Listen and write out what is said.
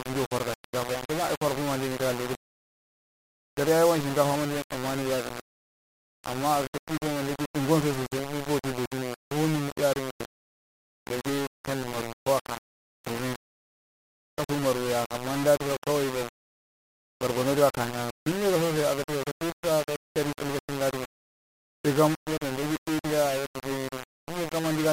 n ɗ oka kwaraka shinkafai ancakanai kwara kuima n ɗ e netaka lokacini, ɗ arye ai wan shinkafa man ɗ i 'yan tsam manni bai. amma akata ikoma n ɗ dage ɗ dinkose sosai mubau ti bautiniba tani mu 'yarimutai lauka kasni mara kawai akani taimeni kakasu maruya kaman ɗ a tikau kawaikau cita tika kaniya time kausosai aakatikau katasu kaya ka ɗ ari eli ka tinga tikau' rigam ya ɗ ɗ a n ɗ age etikaya ya ɗ ɗ a n ɗ age etikau nika kamandi ka